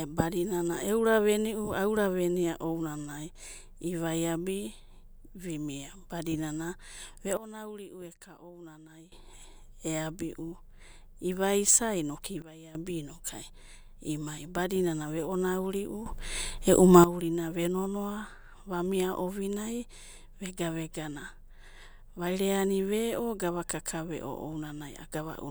badinana euraveniu, aura venia ounanai, ivaiabi vimia badinana veonauriu eka ounanai eabiu, ivaisa inoku ivaiabi inokai, imai badinana veonauriu e'u maurina ve nonoa vamia ovinai, vega vega, vaireani ve'o, gava kaka ve'o ounanai agavau'na